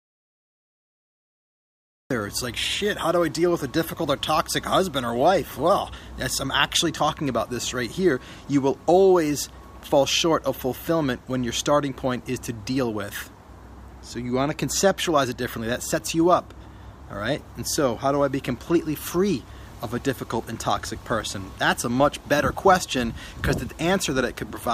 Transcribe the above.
other. It's like shit, how do I deal with a difficult or toxic husband or wife? Well, yes, I'm actually talking about this right here. You will always fall short of fulfillment when your starting point is to deal with. So you want to conceptualize it differently. That sets you up all right? And so how do I be completely free of a difficult and toxic person? That's a much better question because the answer that it could provide